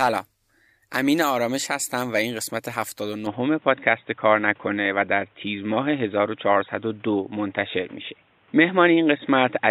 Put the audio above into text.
سلام امین آرامش هستم و این قسمت 79 پادکست کار نکنه و در تیر ماه 1402 منتشر میشه مهمان این قسمت